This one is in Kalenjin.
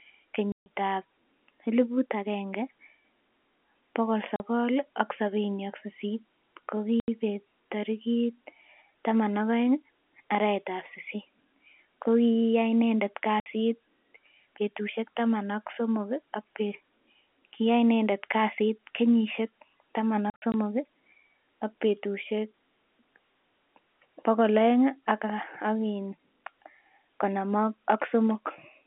kenyitab elibut akenge bokol sogol ih ak sabini ak sisit ko ki tarigit sisit arawetab taman ak aeng arawetab sisit inendet kokiyai kasit betusiek taman ak somok ih ak . Koyai inendet kasit kenyisiek taman ak somok ak betusiek bokol aeng ih ak in konom ak somok.